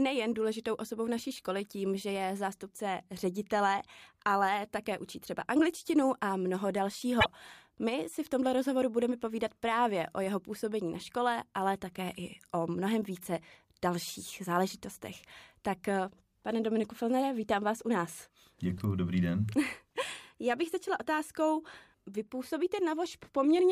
nejen důležitou osobou naší školy tím, že je zástupce ředitele, ale také učí třeba angličtinu a mnoho dalšího. My si v tomto rozhovoru budeme povídat právě o jeho působení na škole, ale také i o mnohem více dalších záležitostech. Tak, eh, pane Dominiku Felnere, vítám vás u nás. Děkuji, dobrý den. Já bych začala otázkou, vy působíte na Vošp poměrně